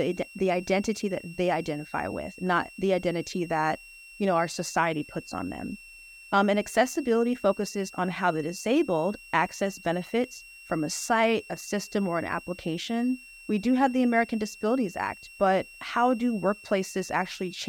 the, the identity that they identify with, not the identity that, you know, our society puts on them. Um, and accessibility focuses on how the disabled access benefits from a site, a system, or an application. We do have the American Disabilities Act, but how do workplaces actually